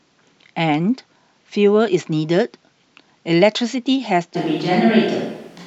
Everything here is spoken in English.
and fuel is needed electricity has to be generated